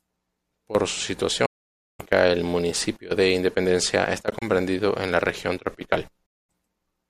Por su situación geográfica el Municipio de Independencia está comprendido en la región tropical.